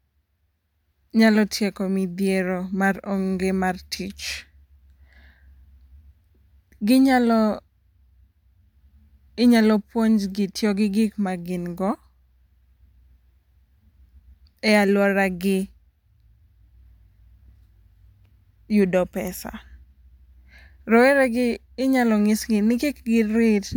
nyalo tieko midhiero mar onge mar tich. Ginyalo inyalo puonjgi tiyo gi gik ma gin go e aluoragi yudo pesa. Rowere gi inyalo nyisgi ni kik girit